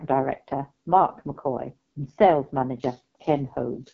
director Marc McCoy and sales manager Ken Hoag.